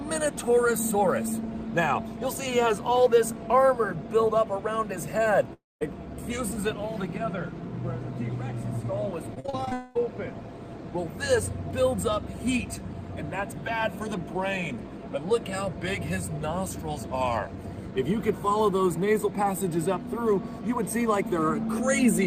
Minotaurasaurus. Now, you'll see he has all this armor built up around his head. It fuses it all together, whereas the T-Rex's skull is wide open. Well, this builds up heat, and that's bad for the brain. But look how big his nostrils are. If you could follow those nasal passages up through, you would see like there are crazy